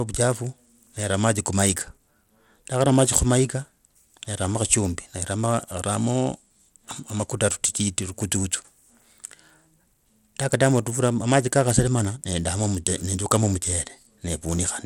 vuchafu, neraa madzi kumahiga, neramo kachumbi, neraa neramo a makuta rutiti, rutututsu ndakatamo tufura, madzi kakaseremana, nendamo mohe, nendukama muchele nefunihka,